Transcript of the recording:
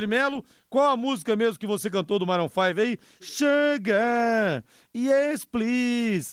Melo, qual a música mesmo que você cantou do Maroon 5 aí? Chega! Yes, please!